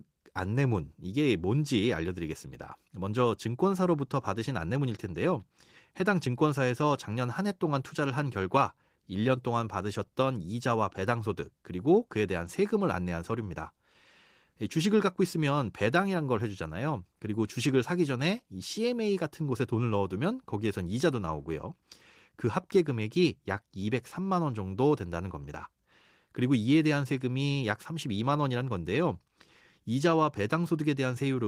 안내문 이게 뭔지 알려드리겠습니다. 먼저 증권사로부터 받으신 안내문일 텐데요. 해당 증권사에서 작년 한 해 동안 투자를 한 결과 1년 동안 받으셨던 이자와 배당소득 그리고 그에 대한 세금을 안내한 서류입니다. 주식을 갖고 있으면 배당이란 걸 해주잖아요. 그리고 주식을 사기 전에 이 CMA 같은 곳에 돈을 넣어두면 거기에선 이자도 나오고요. 그 합계 금액이 약 203만 원 정도 된다는 겁니다. 그리고 이에 대한 세금이 약 32만 원이란 건데요. 이자와 배당 소득에 대한 세율은